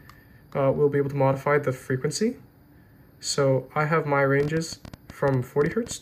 uh, we'll be able to modify the frequency. So I have my ranges from 40 hertz